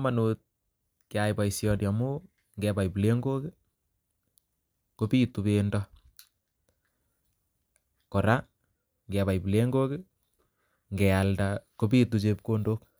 kamanut keyai boisioni amu ngebai plengwok kobitu bendo, Kora ngebai plengwok kealda kobitu chepkondok.